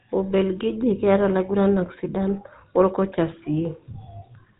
Ubelgiji keta laiguranak sidan wokocha sii.